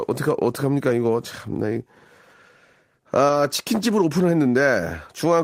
어떻게, 어떻게 합니까? 이거 참, 나, 이, 아, 치킨집을 오픈을 했는데